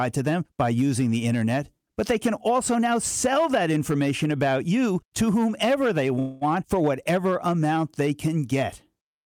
to them by using the internet, but they can also now sell that information about you to whomever they want for whatever amount they can get.